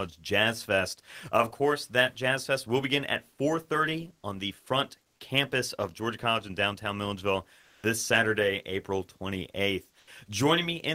Jazz Fest. Of course, that Jazz Fest will begin at 4:30 on the front campus of Georgia College in downtown Milledgeville this Saturday, April 28th. Joining me in